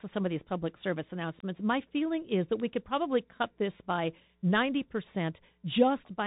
to some of these public service announcements, my feeling is that we could probably cut this by 90% just by